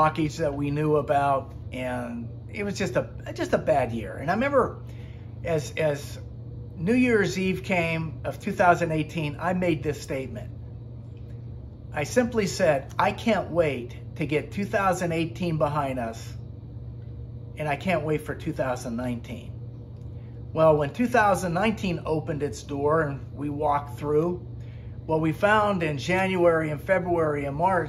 blockages that we knew about, and it was just a just a bad year. And I remember as as New Year's Eve came of 2018, I made this statement. I simply said, I can't wait to get 2018 behind us, and I can't wait for 2019. Well, when 2019 opened its door and we walked through, what we found in January and February and March